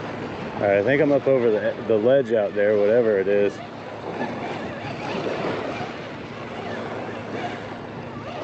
All right, I think I'm up over the, the ledge out there, whatever it is.